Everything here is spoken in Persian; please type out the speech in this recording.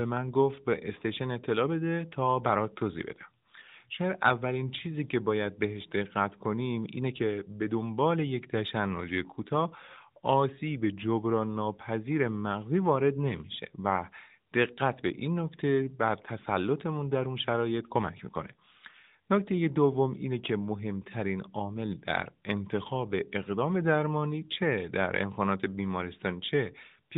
من گفت به استیشن اطلاع بده تا برات توضیح بدم شاید اولین چیزی که باید بهش دقت کنیم اینه که به دنبال یک تشنج کوتاه آسیب جبران ناپذیر مغزی وارد نمیشه و دقت به این نکته بر تسلطمون در اون شرایط کمک میکنه نکته دوم اینه که مهمترین عامل در انتخاب اقدام درمانی چه در امکانات بیمارستان چه پیش